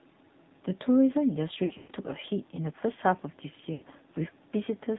the tourism industry here took a hit in the first half of this year with visitors